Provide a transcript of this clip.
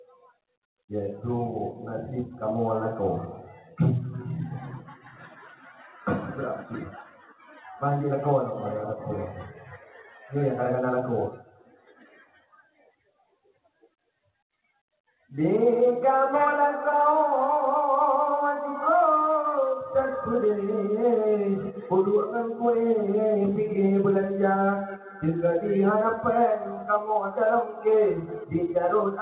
yaitu nasib kamu walau berarti mahir lagu ni pada aku ni yang kadang-kadang lagu di kamu walau puluhan kue pergi belanja juga diharapkan kamu dalam ke